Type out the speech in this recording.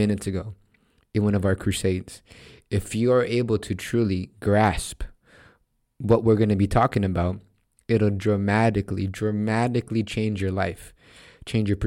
minutes ago in one of our crusades, if you are able to truly grasp what we're going to be talking about, it'll dramatically, dramatically change your life, change your